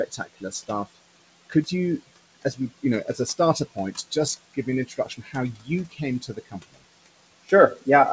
spectacular stuff. Could you, as we you know, as a starter point, just give me an introduction how you came to the company? Sure. Yeah,